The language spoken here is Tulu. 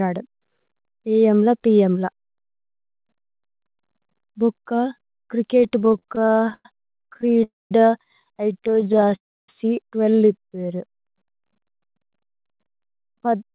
ഏഇയേമ്ല പ്രിയേമ്ല। ഭുക്ക ക്രികേതു ബുക്ക ക്രീദ ഐതോ ജസി ത്വേലിലിപ് വേരു।